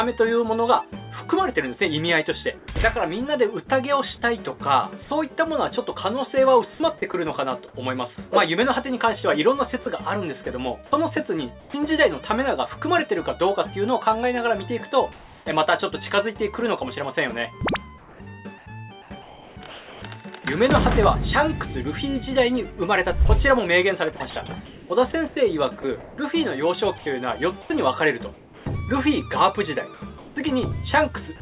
めというものが含まれてるんですね意味合いとしてだからみんなで宴をしたいとかそういったものはちょっと可能性は薄まってくるのかなと思いますまあ夢の果てに関してはいろんな説があるんですけどもその説に新時代のためらが含まれてるかどうかっていうのを考えながら見ていくとまたちょっと近づいてくるのかもしれませんよね夢の果てはシャンクス・ルフィ時代に生まれたこちらも明言されてました小田先生曰くルフィの幼少期というのは4つに分かれるとルフィ・ガープ時代次にシャンクス・